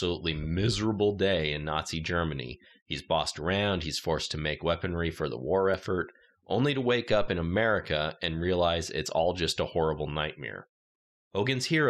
absolutely miserable day in Nazi Germany. He's bossed around, he's forced to make weaponry for the war effort only to wake up in America and realize it's all just a horrible nightmare. Hogan's Heroes